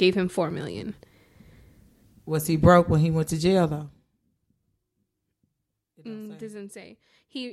gave him four million. Was he broke when he went to jail though? It doesn't, mm, say. doesn't say. He